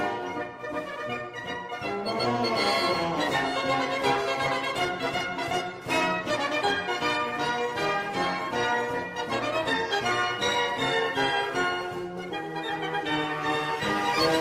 Thank